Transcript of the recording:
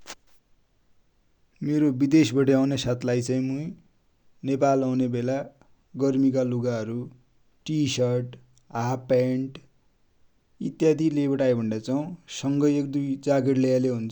मेरो बिदेस बठे आउने सथिलाइ चाइ मुइ नेपाल आउन्या बेला गर्मिका लुगा हरु टी सर्ट, हाप पइन्ट इत्यादि लेइबटी आइ भन्ड्या छौ। सङै एक दुइ जाकेट लेयाले हुन्छ